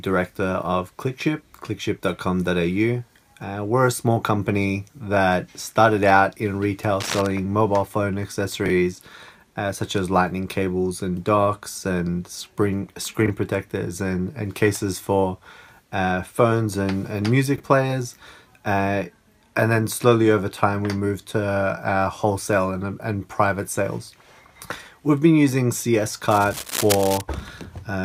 director of ClickShip, clickship.com.au. Uh, we're a small company that started out in retail selling mobile phone accessories uh, such as lightning cables and docks and spring, screen protectors and, and cases for uh, phones and, and music players. Uh, and then slowly over time we moved to uh, wholesale and, and private sales. We've been using CSCart for uh,